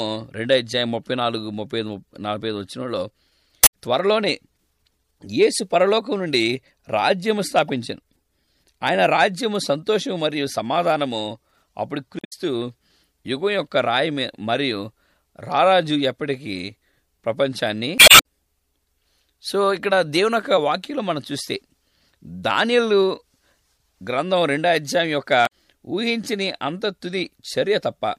రెండో అధ్యాయం ముప్పై నాలుగు ముప్పై ఐదు నలభై ఐదు వాళ్ళు త్వరలోనే యేసు పరలోకం నుండి రాజ్యము స్థాపించను ఆయన రాజ్యము సంతోషము మరియు సమాధానము అప్పుడు క్రీస్తు యుగం యొక్క రాయి మరియు రారాజు ఎప్పటికీ ప్రపంచాన్ని సో ఇక్కడ దేవుని యొక్క వాక్యంలో మనం చూస్తే దానిలు గ్రంథం రెండో అధ్యాయం యొక్క ఊహించిని అంత తుది చర్య తప్ప